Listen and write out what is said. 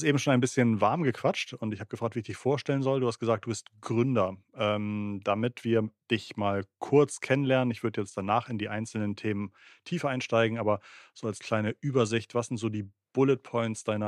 eben schon ein bisschen warm gequatscht und ich habe gefragt, wie ich dich vorstellen soll. Du hast gesagt, du bist Gründer. Ähm, damit wir dich mal kurz kennenlernen, ich würde jetzt danach in die einzelnen Themen tiefer einsteigen, aber so als kleine Übersicht, was sind so die Bullet Points deiner